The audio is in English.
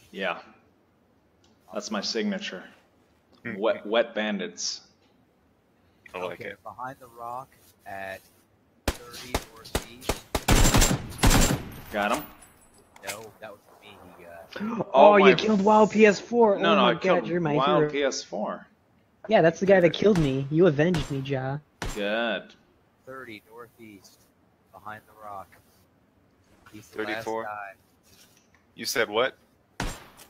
yeah. That's my signature. Hmm. wet, wet bandits. I like okay, it. behind the rock at 30 northeast. Got him. No, that was me he uh, got. Oh, oh you killed Wild PS4. No, oh no, I God, killed you're my Wild hero. PS4. Yeah, that's the guy that killed me. You avenged me, Ja. Good. 30 northeast, behind the rock. He's the 34. Last You said what? Uh,